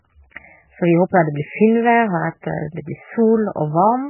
Så vi håper at det blir finvær og at det blir sol og varm.